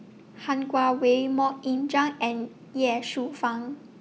Han Guangwei Mok Ying Jang and Ye Shufang